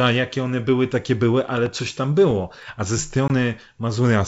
jakie one były, takie były, ale coś tam było. A ze strony Mazurasa